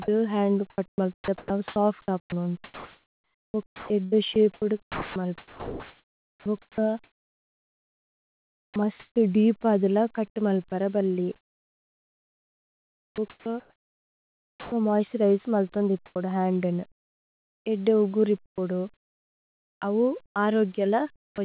ഹന്ദു കത്തുമല് പോദു। ധേപേ നമ സോഫ്ത് അപ്മനു। അന്ഥേ ബുക്ക ഏദ്ദേ ശേപ്പുദു കത്തുമല് പോദു ബുക്ക। മസ്തു ദീപ് അഥുല കത്തുമല്। പരബല്ലി ബുക്ക ബുക്ക മോഇസ്തുരിജേ മല്ഥോന്ധി। പോദു ഹന്ദു ഏദ്ദേ ഉഗുരി പോദു അവു അരോഗ്യേല